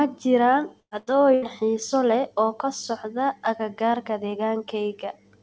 ma jiraan dhacdooyin xiiso leh oo ka socda agagaarka deegaankayga